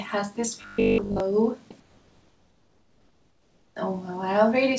has this pretty glow oh wow, I already